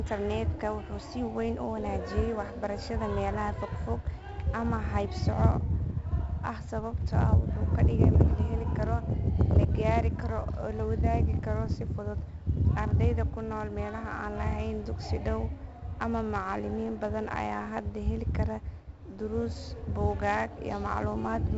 Internet ka wxu sii weyn uu wanajiyaay waxbarashada melaha fogfog ama haybsoc ah sababto ah wxu ka dhigay mid laheli karo lagari karo oo lawadagi karo dii fuduud ardayda kunool melaha aan laheyn dugsi Dhaaw ama macalimiin badaan ayaa hada heeli kaara darus buugaag iyo maclumaad